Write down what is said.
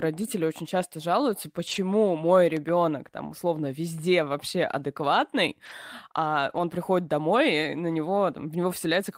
родители очень часто жалуются, почему мой ребенок там условно везде вообще адекватный, а он приходит домой, и на него там, в него вселяется